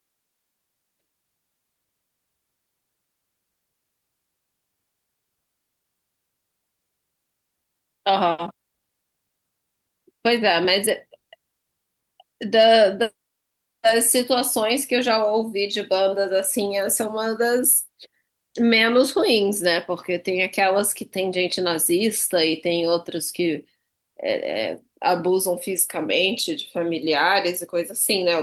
Aham. Pois é, mas é- da- da- das situações que eu já ouvi de bandas assim, essa é uma das menos ruins, né? Porque tem aquelas que tem gente nazista e tem outras que é, é, abusam fisicamente de familiares e coisa assim, né? Eu